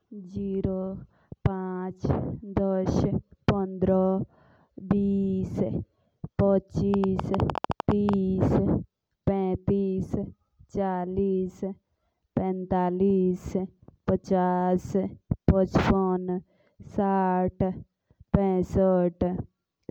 जीरो, पंच, दास, पांडारो, बिश, पोचिस, दिस, पेटिस, चालिस, पेंटालिस, पचास, पचपन, साथ, पेसैट,